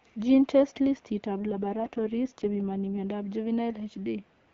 GeneTests listit ap labaratories chepimoni miondap Juvenile HD.